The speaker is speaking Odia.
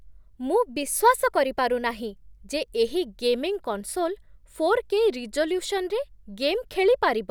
ମୁଁ ବିଶ୍ୱାସ କରିପାରୁ ନାହିଁ ଯେ ଏହି ଗେମିଂ କନ୍ସୋଲ୍ ଫୋର୍ କେ ରିଜୋଲ୍ୟୁସନ୍‌ରେ ଗେମ୍ ଖେଳିପାରିବ!